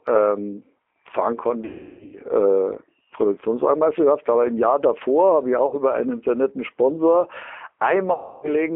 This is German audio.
ähm, fahren konnte, die äh, Produktionswagenmeisterschaft. Aber im Jahr davor habe ich auch über einen sehr netten Sponsor einmal Gelegenheit